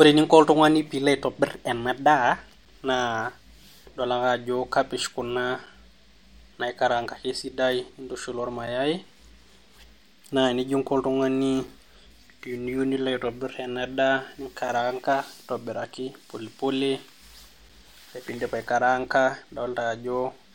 Ore eninko oltung'ani peeilo aitobir ena daa naaa idol. ake ajo kabish kuna naikaraanganki esidai eshula ormayai naa nejia inko oltung'ani teniyieu nilo aitobir ena daa ninkaraanga niyier polipole ore peindip aikaraanga adolita ajo